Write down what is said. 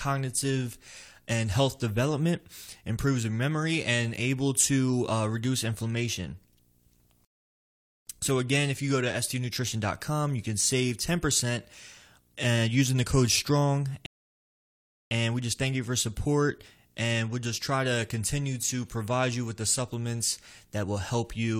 cognitive and health development, improves memory, and able to uh, reduce inflammation. So again, if you go to stnutrition.com, you can save 10% and uh, using the code STRONG. And we just thank you for support. And we'll just try to continue to provide you with the supplements that will help you